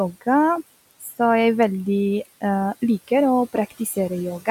yoga, så jeg veldig liker å praktisere yoga.